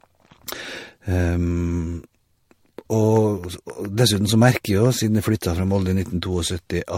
og også Og dessuten så merker jeg jo siden jeg flytta fra Molde i nitten to og sytti